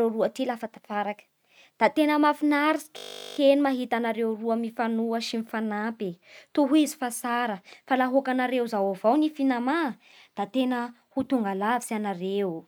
roa tiky lafa tafaraky Da tena mahafinaritsy kegny mahita anareo roa mifanoa sy mifanampy, tohizo fa tsara Fa laha hôkanareo avao zao ny finama da tena ho tonga lavitsy ianareo